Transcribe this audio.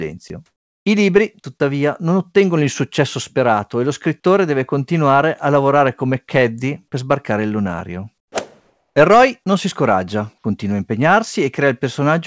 Silenzio. I libri, tuttavia, non ottengono il successo sperato e lo scrittore deve continuare a lavorare come caddy per sbarcare il lunario. E Roy non si scoraggia, continua a impegnarsi e crea il personaggio